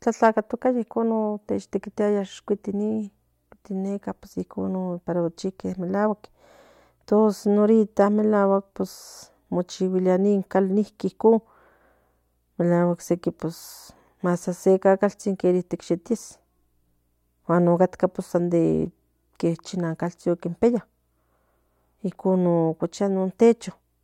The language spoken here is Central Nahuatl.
tlacatotliaya culito in non neca para ochike meleguak pues ahorita ni cali ninkinicok melaguack se calcantsin se ye tues tsinangato piaya